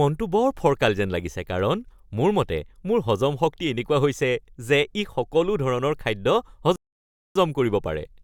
মনটো বৰ ফৰকাল যেন লাগিছে কাৰণ মোৰ মতে মোৰ হজম শক্তি এনেকুৱা হৈছে যে ই সকলো ধৰণৰ খাদ্য হজম কৰিব পাৰে।